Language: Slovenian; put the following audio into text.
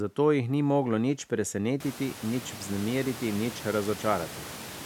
Zato jih ni moglo nič presenetiti, nič vznemiriti, nič razočarati.